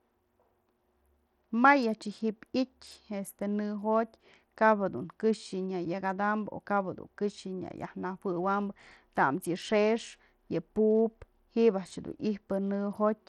mayë yë a'ax ji'ib i'ityë este në jotyë kabë dun këxë nya yak jadampë o kap jedun këxyë nya yaj nëwëy wambë tam's yë xë'ëx, yë pupë ji'ib a'ax dun i'ijpë nëjo'otë.